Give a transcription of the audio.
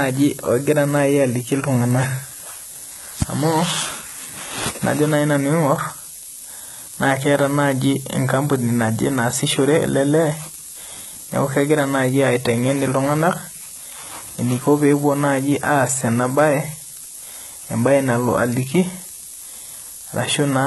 egira naaji aliki iltung'ana amu tenajo naanu aing'or naa keeta enkampuni naaje nasisishore ele lee neeku kegira naaji aiteng'en iltung'ana anaiki pee epuo asishoree ena mbae embae nalotu aliki ashu aa